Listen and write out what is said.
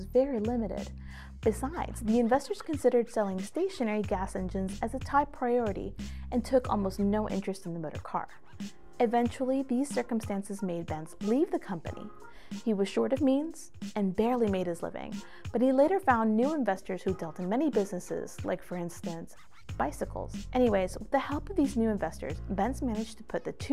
very limited. Besides, the investors considered selling stationary gas engines as a top priority and took almost no interest in the motor car. Eventually, these circumstances made Benz leave the company, he was short of means and barely made his living, but he later found new investors who dealt in many businesses, like for instance, bicycles. Anyways, with the help of these new investors, Benz managed to put the